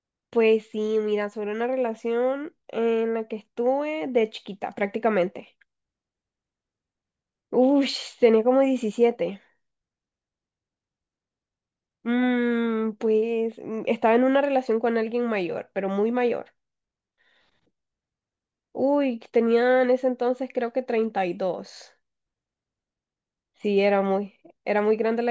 Pues sí, mira, sobre una relación en la que estuve de chiquita, prácticamente. Uy, tenía como 17. Mm, pues mm, estaba en una relación con alguien mayor, pero muy mayor. Uy, tenía en ese entonces creo que 32. Sí, era muy, era muy grande la